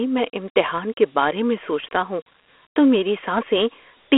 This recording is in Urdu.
میں امتحان کے بارے میں سوچتا ہوں تو میری سانسیں